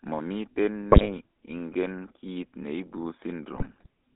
momiten neingen kiit neibu syndrome